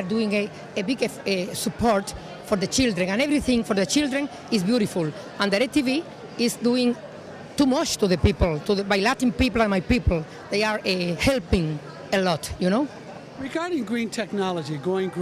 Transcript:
doing a, a big support for the children and everything for the children is beautiful. And DirecTV is doing too much to the people, to the, by Latin people and my people. They are uh, helping a lot, you know. Regarding green technology, going